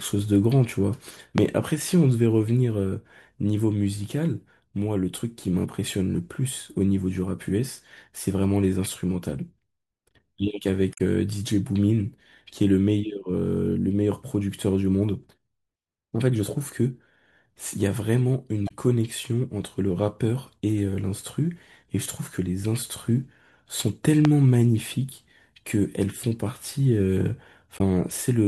chose de grand, tu vois. Mais après, si on devait revenir euh, niveau musical, moi, le truc qui m'impressionne le plus au niveau du rap US, c'est vraiment les instrumentales. Rien qu'avec euh, DJ Boomin, qui est le meilleur, euh, le meilleur producteur du monde. En fait, je trouve que il y a vraiment une connexion entre le rappeur et euh, l'instru, et je trouve que les instrus sont tellement magnifiques que elles font partie, euh, enfin, c'est le